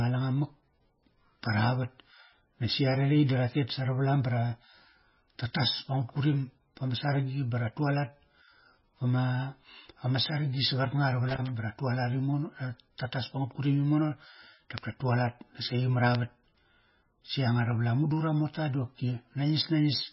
qalanga mak, para vat. Nasi are ra i di ra tet sara valom ba ra, ta tas pa ngat kurim. Pama saragi ba ra tu alat. Pama, ama sargi sa qarkanga ara valam ra tualat imono, ra, ta tas pa ngut kurim imono dap ta tu alat. Nasaqi mar avat, si yanga ara valam. Mudu ura mota di opki ma nangis nangis